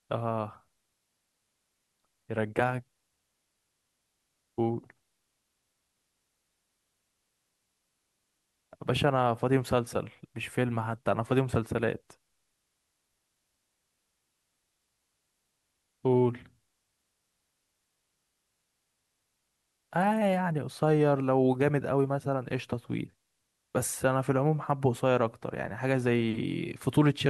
آه يرجعك باشا انا فاضي مسلسل مش فيلم حتى انا فاضي مسلسلات قول اه يعني قصير لو جامد قوي مثلا قشطه طويل بس انا في العموم حبه قصير اكتر يعني حاجه زي فطولة